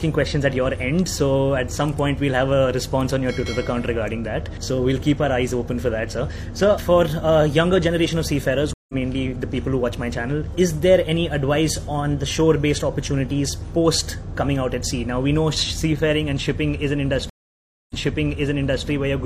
questions at your end. So at some some point we'll have a response on your Twitter account regarding that. So we'll keep our eyes open for that, sir. So for a uh, younger generation of seafarers mainly the people who watch my channel, is there any advice on the shore-based opportunities post coming out at sea? Now we know seafaring and shipping is an industry where you're